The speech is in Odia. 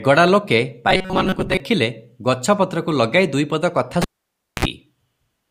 ବେଗଡ଼ା ଲୋକେ ପାଇକମାନଙ୍କୁ ଦେଖିଲେ ଗଛ ପତ୍ରକୁ ଲଗାଇ ଦୁଇପଦ କଥା ।